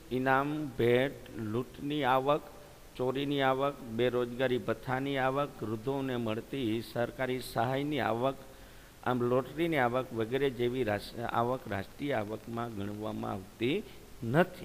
ઇનામ ભેટ લૂંટની આવક ચોરીની આવક બેરોજગારી ભથ્થાની આવક વૃદ્ધોને મળતી સરકારી સહાયની આવક આમ લોટરીની આવક વગેરે જેવી આવક રાષ્ટ્રીય આવકમાં ગણવામાં આવતી નથી